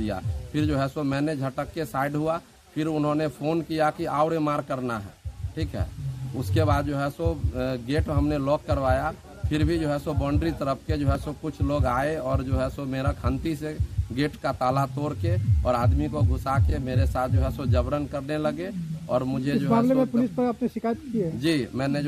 दिया फिर जो है सो मैंने झटक के साइड हुआ फिर उन्होंने फ़ोन किया कि आवरे मार करना है ठीक है उसके बाद जो है सो गेट हमने लॉक करवाया फिर भी जो है सो बाउंड्री तरफ के जो है सो कुछ लोग आए और जो है सो मेरा खंती से गेट का ताला तोड़ के और आदमी को घुसा के मेरे साथ जो है सो जबरन करने लगे और मुझे जो है सो पुलिस पर आपने शिकायत की है जी मैंने जो